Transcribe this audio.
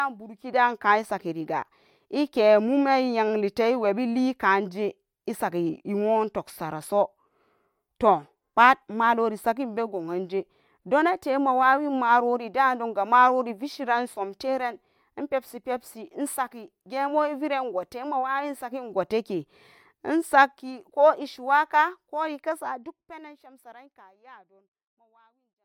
bure da ka isakiriga ikya mumen iyanlite iweb ili kanje isagiri gwo tuksara so, toh pat malori sagin begowanje donate mawawin marorida donga marori vishiran in sumterein, pepsi pepsi insaki gyabo iviran gote mawawin sakin goteke insaki ko ishuwaka ko ikesa duk penan shamsaran ka yadon mawawin